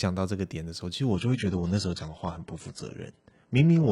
想到这个点的时候，其实我就会觉得我那时候讲的话很不负责任。明明我